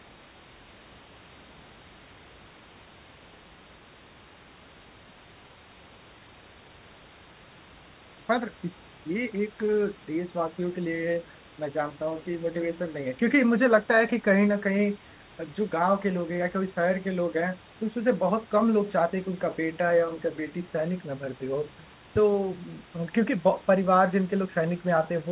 पर ये एक देशवासियों के लिए मैं जानता हूँ कि मोटिवेशन नहीं है क्योंकि मुझे लगता है कि कहीं ना कहीं जो गांव के लोग हैं या कोई शहर के लोग हैं तो इसमें से बहुत कम लोग चाहते हैं कि उनका बेटा या उनका बेटी सैनिक में भर्ती हो तो क्योंकि ब- परिवार जिनके लोग सैनिक में आते हैं वो